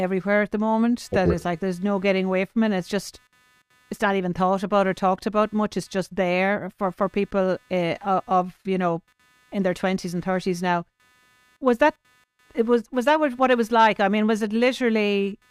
everywhere at the moment. Oh, that it's like there's no getting away from it. It's just it's not even thought about or talked about much. It's just there for for people uh, of you know in their twenties and thirties now. Was that it was was that what it was like? I mean, was it literally